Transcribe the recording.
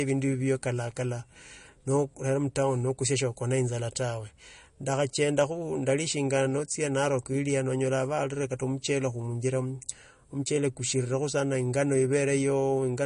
bindu bibio norera muto un no kusia sookona injara tawe. Ndabereho kala nato lia onyola kata baare muchele kunjira. Muchele kuchirira kho sana tsingano tsibereho ingano